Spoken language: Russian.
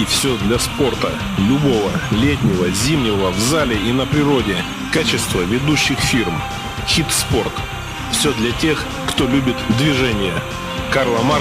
все для спорта. Любого, летнего, зимнего, в зале и на природе. Качество ведущих фирм. Хит спорт. Все для тех, кто любит движение. Карла